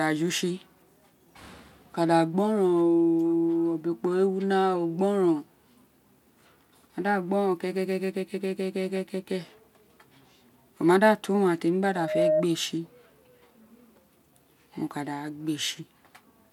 da ju tsi o ka da gbóròn oooooo ọbe ekpo wi una o o ka gboron o ma da gboron ke ke ke ke ke o ma da tu uwan te mí gba da fé gbe tsi mo ka da gbe tsi